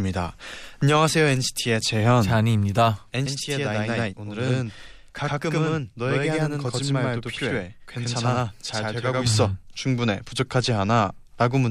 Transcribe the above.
안녕하세요 NCT의 재현 잔이입니다. NCT의 나잇나잇 오늘은 가끔은 너에게 하는 거짓말도 필요해 괜찮아 잘 돼가고 있어 음. 충분해 부족하지 않아 라고